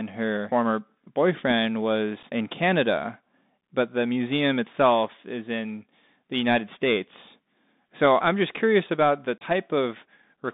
her former boyfriend was in Canada but the museum itself is in the United States. So I'm just curious about the type of